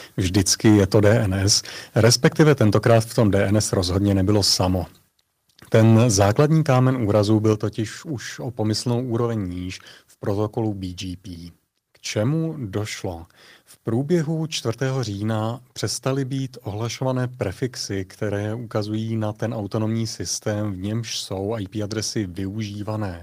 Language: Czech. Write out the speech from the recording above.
vždycky je to DNS, respektive tentokrát v tom DNS rozhodně nebylo samo. Ten základní kámen úrazu byl totiž už o pomyslnou úroveň níž v protokolu BGP čemu došlo? V průběhu 4. října přestaly být ohlašované prefixy, které ukazují na ten autonomní systém, v němž jsou IP adresy využívané